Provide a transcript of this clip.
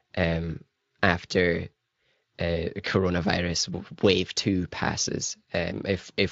um, after uh, coronavirus wave two passes. Um, if if